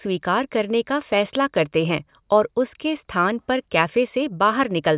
स्वीकार करने का फैसला करते हैं और उसके स्थान पर कैफ़े से बाहर निकलते